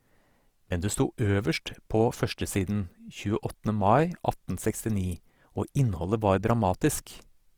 Men det sto øverst på førstesiden 28. mai 1869, og innholdet var dramatisk.